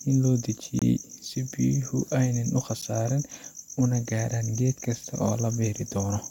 la dejiyey, si biyuhu aanay u khasaarin una gaaraan geed kasta oo la beeri doono.